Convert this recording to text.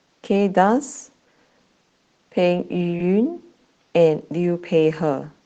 Kay Das Peng Yuyun and Liu Peihe